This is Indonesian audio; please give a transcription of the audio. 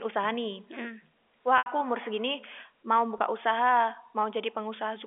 usaha nih. Mm. Wah, aku umur segini mau buka usaha, mau jadi pengusaha